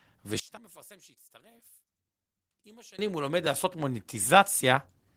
ושתיים, מפרסם שהצטרף, עם השנים הוא לומד לעשות מוניטיזציה